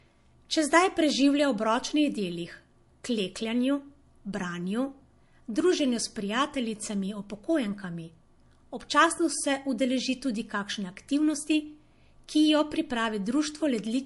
Čas zdaj preživlja ob ročnih delih, klekljanju, branju, druženju s prijateljicami upokojenkami, občasno se udeleži tudi kakšne aktivnosti, ki jo pripravi Društvo ledvičnih